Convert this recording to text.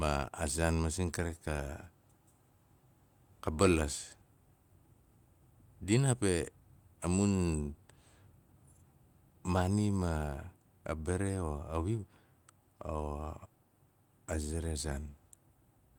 ma a zaan masing kari ka balas, dina pe- a mun, maani ma a bare o a wiu o a ze zaan,